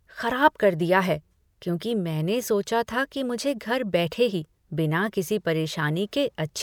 खराब कर दिया है, क्योंकि मैंने सोचा था कि मुझे घर बैठे ही बिना किसी परेशानी के अच्छी